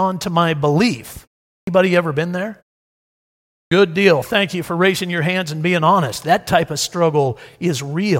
on to my belief. Anybody ever been there? Good deal. Thank you for raising your hands and being honest. That type of struggle is real.